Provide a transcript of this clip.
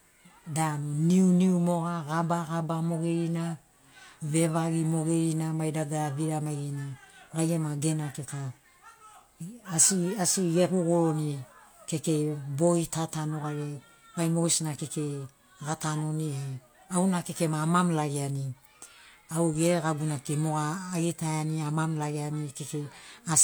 danu niuniu moga gaba gaba mogeri na vevagi mogeri na mai dagara vira maigerina gai gema gena kika asi asi eguguruni kekei bogi ta ta nugariai gai mogesina kekei gatanuni e auna kekei maki amamilagiani au geregaguna kekei moga agitaiani amamilagiani kekei